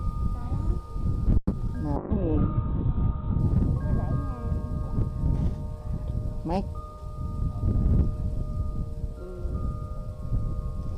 mà không có nhang mấy